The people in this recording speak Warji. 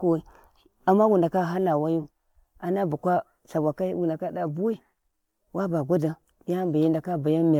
amma wu ndaka hala wayu, amma bukea llhawar kwai wu ndaka dava buwi wada bukwa lthawakai dawa dava buwi waba gwadan yanibu hi ndaka buyan